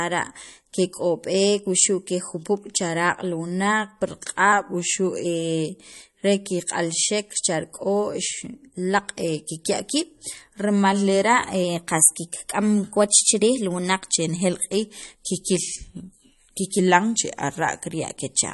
kek'ob'ek wuxu' kejupub' cha raq' li wunaq pi raq'ab' wuxu' re keq'alxek cha rik'o'x laaq' kikya' kiib' rimal lera' qas kik'am riwach chi riij li wunaq che nejeel q'iil kikil kikilan che ara' kikya' kechaaq'.